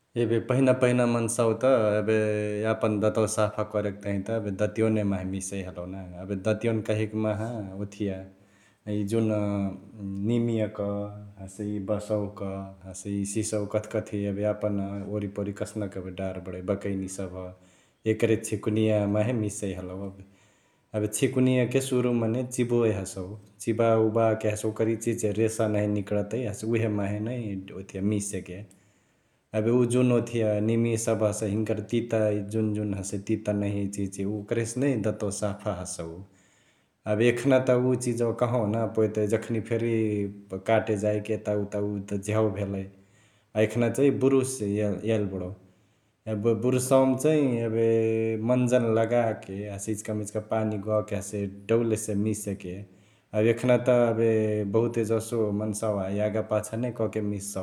एबे पहिना पहिना मन्सावा त एबे यापन दांतवा साफ करेके तहिया त एबे दतीवने मांहे मिसई हलई ना एबे दतीवन कहईक माहा ओथिया इ जुन नीमियाक हसे इ बँसवाक हसे इ सिसौक कथिकथी एबे यापन वरिपरी कसनक एबे डार बडई बकैनी सभ एकरे छिकुनिया माहे मिसई हलउ । एबे छिकुनियाके सुरुमा मने चिबोइ हसउ चिबउबाके हसे ओकर इचिहिची रेशा नहिया निकडतै हसे उहे माहे नै ओथिया मिसेके । एबे उ जुन ओथिया निमिया सभ हसई हिन्कर तिता इ जुन जुन हसई तिता नहिया इचिहिची ओकरसे नै दंतवा साफा हसउ । एबे एखना त उ चिजवा कहाँवा ना पवेतई जखनी फेरी काटे जाइके एताउता उ त झ्याउ भेलई अ एखना चैं बुरुश याइली बडउ । एबे बुरुशवामा चैं एबे मन्जन लगाके हसे इचिका मिचिका पानी गहके हसे डौलेसे मिसेके । अ एखना त एबे बहुते जसो मन्सवा यागा पाछा नै कके मिससउ